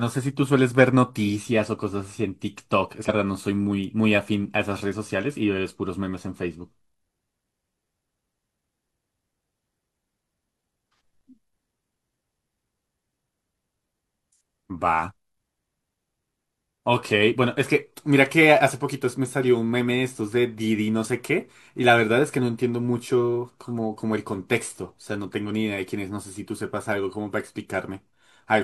no sé si tú sueles ver noticias o cosas así en TikTok, es verdad no soy muy, muy afín a esas redes sociales y veo es puros memes en Facebook. Va. Ok, bueno, es que mira que hace poquito me salió un meme de estos de Didi no sé qué, y la verdad es que no entiendo mucho como, como el contexto, o sea, no tengo ni idea de quién es, no sé si tú sepas algo como para explicarme, algo